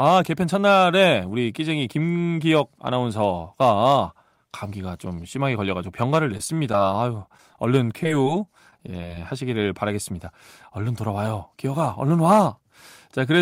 아, 개편 첫날에 우리 끼쟁이 김기혁 아나운서가 감기가 좀 심하게 걸려가지고 병가를 냈습니다. 아유, 얼른 쾌유, 예, 하시기를 바라겠습니다. 얼른 돌아와요. 기혁아, 얼른 와! 자,